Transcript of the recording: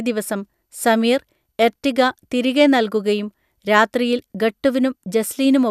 തലേദിവസം സമീർ, എർട്ടിഗ തിരികെ നൽകുകയും രാത്രിയിൽ ഗട്ടുവിനും ജസ്ലീനുമൊപ്പം